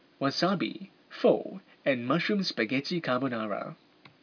Wasabi Pho and Mushroom Spaghetti Carbonara